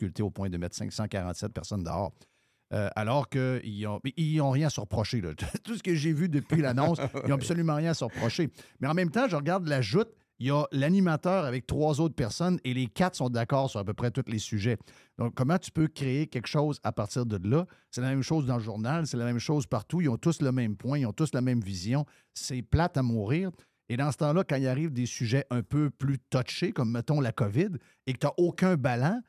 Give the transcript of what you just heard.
difficulté au point de mettre 547 personnes dehors. Euh, alors qu'ils n'ont ils ont rien à se reprocher. Tout ce que j'ai vu depuis l'annonce, ils n'ont absolument rien à se reprocher. Mais en même temps, je regarde la joute. Il y a l'animateur avec trois autres personnes et les quatre sont d'accord sur à peu près tous les sujets. Donc, comment tu peux créer quelque chose à partir de là? C'est la même chose dans le journal, c'est la même chose partout. Ils ont tous le même point, ils ont tous la même vision. C'est plate à mourir. Et dans ce temps-là, quand il arrive des sujets un peu plus touchés, comme mettons la COVID, et que tu n'as aucun ballon,